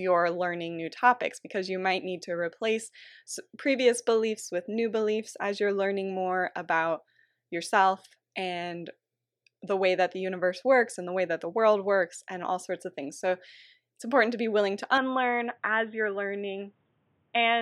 you're learning new topics because you might need to replace previous beliefs with new beliefs as you're learning more about yourself and the way that the universe works and the way that the world works and all sorts of things. So it's important to be willing to unlearn as you're learning. And